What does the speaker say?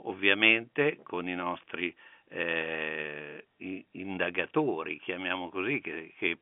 ovviamente con i nostri eh, indagatori, chiamiamo così, che, che